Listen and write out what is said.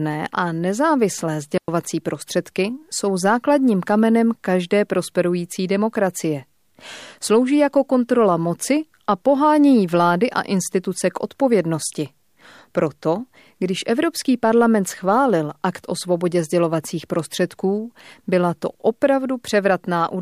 a nezávislé sdělovací prostředky jsou základním kamenem každé prosperující demokracie. Slouží jako kontrola moci a pohánějí vlády a instituce k odpovědnosti. Proto, když Evropský parlament schválil akt o svobodě sdělovacích prostředků, byla to opravdu převratná